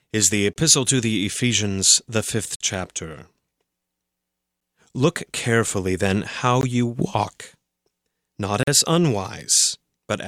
is the Epistle to the Ephesians, the fifth chapter. Look carefully then how you walk, not as unwise, but